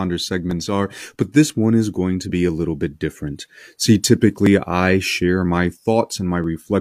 ponder segments are, but this one is going to be a little bit different. See, typically I share my thoughts and my reflections